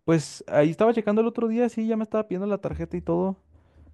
pues ahí estaba checando el otro día, sí, ya me estaba pidiendo la tarjeta y todo.